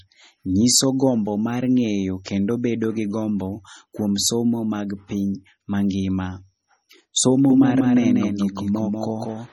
Nyiso gombo mar ng'eyo kendo bedo gi gombo kuom somo mag piny mangima. Somo mar neno gik moko,